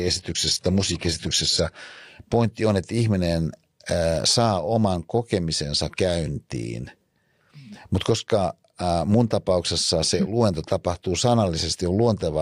teatteriesityksessä tai musiikkiesityksessä, pointti on, että ihminen e, saa oman kokemisensa käyntiin. Mutta koska e, mun tapauksessa se luento tapahtuu sanallisesti, on luontevaa,